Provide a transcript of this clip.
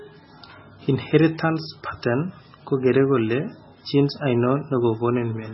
inheritance pattern kogere kole gene ainon negokonin mioni.